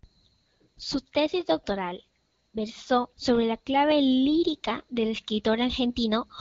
Su tesis doctoral versó sobre la clave lírica del escritor argentino